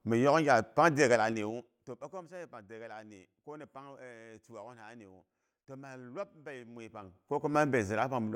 mi yok ngyak, pang dyegal a dyeyewu, toh ɓakayom pang sa'i pang a dyeye, koni pang kigwa wana ha nyewu. Toh maa iwab mui pang ko mang bei zrak pang mi